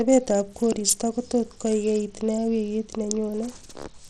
atebet ab koristo kototkoigeit nee wigit nenyone